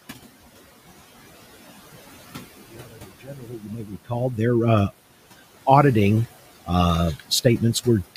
uh, in balance even though that had been in dispute with the auditor general you might recall their uh, auditing uh, statements were